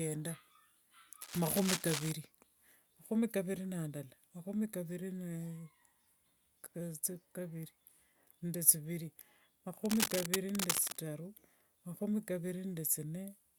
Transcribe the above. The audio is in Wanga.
shienda, mahumi kaviri. Mahumi kaviri na ndala, mahumi kaviri nde kaviri, mahumi kaviri nde tsitaru, mahumi kaviri nde tsine,